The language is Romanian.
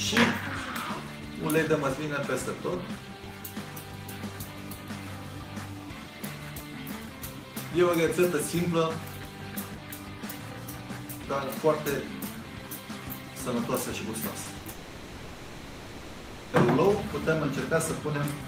Și ulei de măsline peste tot. E o rețetă simplă, dar foarte sănătoasă și gustoasă. lou putem începea să punem